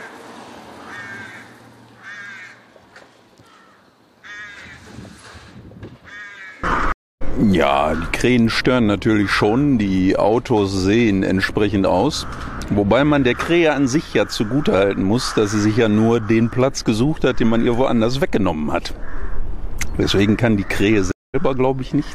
Ja, die Krähen stören natürlich schon. Die Autos sehen entsprechend aus. Wobei man der Krähe an sich ja zugutehalten muss, dass sie sich ja nur den Platz gesucht hat, den man ihr woanders weggenommen hat. Deswegen kann die Krähe selber, glaube ich, nichts